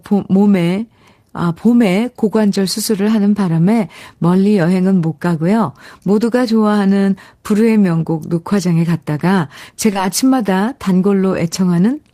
몸에 아, 봄에 고관절 수술을 하는 바람에 멀리 여행은 못 가고요. 모두가 좋아하는 부르의 명곡 녹화장에 갔다가 제가 아침마다 단골로 애청하는